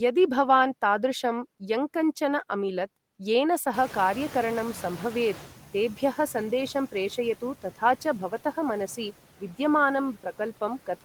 यदि भवान् तादृशं यङ्कञ्चन अमिलत् येन सह कार्यकरणं सम्भवेत् तेभ्यः सन्देशं प्रेषयतु तथा च भवतः मनसि विद्यमानं प्रकल्पं